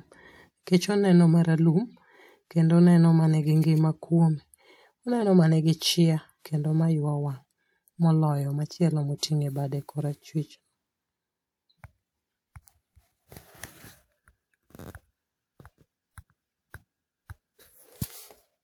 nikech oneno mar alum kendo oneno manigingima kuome. Oneno manigi chia kendo ma ywa wang' moloyo machielo moting'o e bade kor achwich.